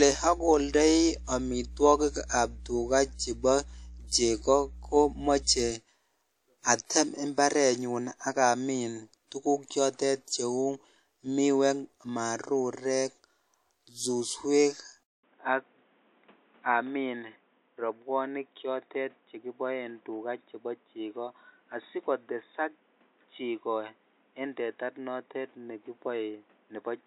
okoldoi amitwokikab tuka chebo cheko komoche atem imbarenyun ak amin tukuk chotet cheu miwek, marurek, suswek ak amiin robwonik chotet chekiboen tukaa chebo cheko asikotesak cheko en teta notet nekiboe nebo